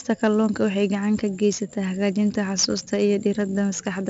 kalluunka waxay gacan ka geysataa hagaajinta xusuusta iyo diiradda maskaxda.